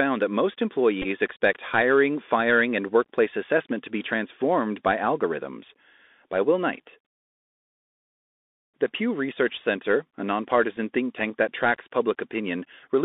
found that most employees expect hiring, firing, and workplace assessment to be transformed by algorithms. By Will Knight. The Pew Research Center, a nonpartisan think tank that tracks public opinion,